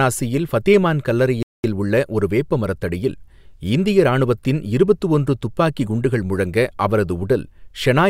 வாரணாசியில் ஃபதேமான் கல்லறையில் உள்ள ஒரு வேப்ப மரத்தடியில் இந்திய ராணுவத்தின் இருபத்து ஒன்று துப்பாக்கி குண்டுகள் முழங்க அவரது உடல் ஷெனாய்